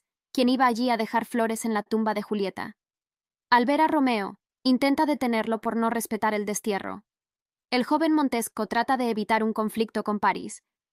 quien iba allí a dejar flores en la tumba de Julieta. Al ver a Romeo, intenta detenerlo por no respetar el destierro, el joven Montesco trata de evitar un conflicto con París,